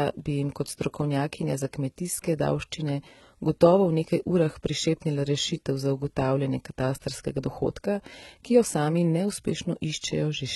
bi jim kot strokovnjakinja za kmetijske davščine gotovo v nekaj urah prišepnila rešitev za ugotavljanje katastrskega dohodka, ki jo sami neuspešno iščejo že